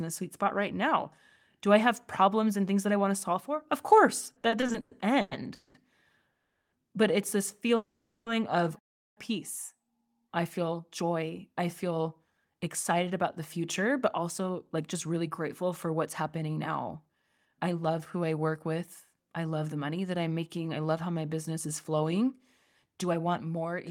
sweet spot right now. Do I have problems and things that I want to solve for? Of course, that doesn't end. But it's this feeling of peace. I feel joy. I feel excited about the future, but also like just really grateful for what's happening now. I love who I work with. I love the money that I'm making. I love how my business is flowing. Do I want more?